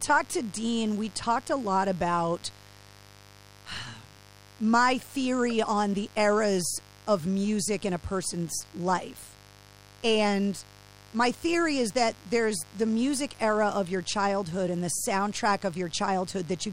talked to Dean, we talked a lot about my theory on the eras of music in a person's life. And my theory is that there's the music era of your childhood and the soundtrack of your childhood that you